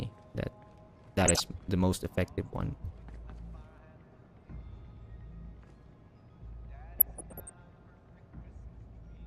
me that that is the most effective one.